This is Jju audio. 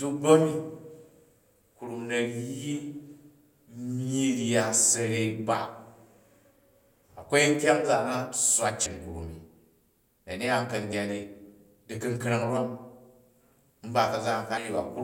duk bu a̱mi, krum u na̱ ryi myyi sa̱rei ba. Akwai nkyang zaan na sswa cet krum ni, dani nka̱ ndyat ni diku̱mkira̱ng rwan n ba ka̱za, nka na̱ ryi ba,